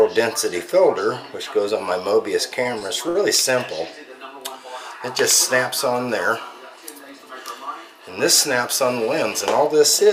density filter which goes on my Mobius camera. It's really simple. It just snaps on there and this snaps on the lens and all this